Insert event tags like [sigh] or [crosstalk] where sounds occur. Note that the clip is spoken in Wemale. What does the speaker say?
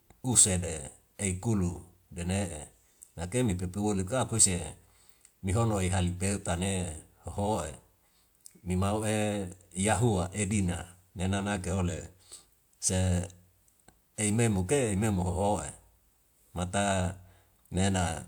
usede ei kulu dane'e nakemi pepu ole ka akuise ni hono ihali peu tane hohoe ni mau [hesitation] yahua edina ni ana nake hole se ei memo ke memo hohoe mata nena